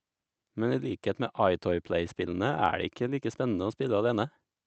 Men i likhet med Eyetoy Play-spillene er det ikke like spennende å spille alene.